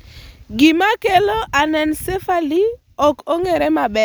Gima kelo anencephaly ok ong'ere maber.